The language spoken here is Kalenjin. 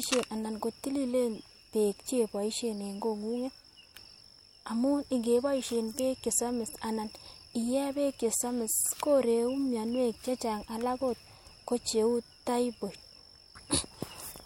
ana kotililen beek cheiboishen en kongunget amun ngeboishen beek chesomii anan iyee beek chesomis kireu mionwek chechang alak ot ko cheu typhoid